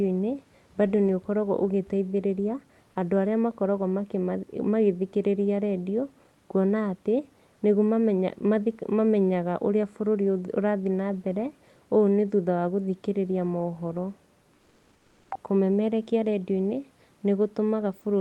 rendio-inĩ mbandũ ni ũkoragwo ũgĩteithĩrĩria andũ arĩa makoragwo magĩthikĩrĩria rendio kuona atĩ nĩguo mamenyaga ũrĩa bũrũri ũrathiĩ na mbere, ũũ nĩ thutha wa guthikĩrĩria mohoro. Kũmemerekia rendio-inĩ nĩ gũtũmaga bũrũri